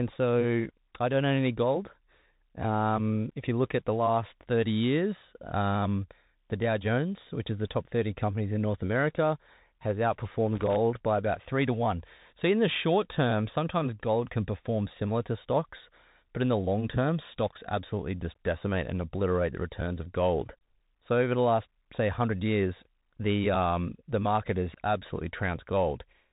so I don't own any gold. Um, if you look at the last 30 years, um, the Dow Jones, which is the top 30 companies in North America, has outperformed gold by about three to one. So, in the short term, sometimes gold can perform similar to stocks. But in the long term, stocks absolutely just decimate and obliterate the returns of gold. So over the last, say, 100 years, the um, the market has absolutely trounced gold.